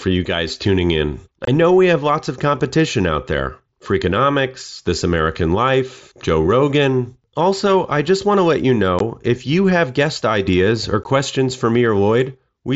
for you guys tuning in. I know we have lots of competition out there Freakonomics, This American Life, Joe Rogan. Also, I just wanna let you know if you have guest ideas or questions for me or Lloyd, we'd